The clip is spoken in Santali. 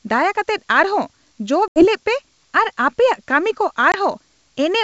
ᱫᱟᱭᱟ ᱠᱟᱛᱮᱫ ᱟᱨᱦᱚᱸ ᱡᱚ ᱵᱮᱞᱮᱜ ᱯᱮ ᱟᱨ ᱟᱯᱮᱭᱟᱜ ᱠᱟᱹᱢᱤᱠᱚ ᱟᱨᱦᱚᱸ